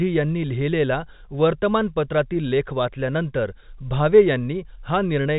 यांनी लिहिलेला वर्तमानपत्रातील लेख वाचल्यानंतर भावे यांनी हा निर्णय